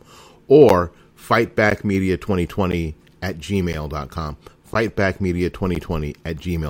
or fightbackmedia2020 at gmail.com. Fightbackmedia2020 at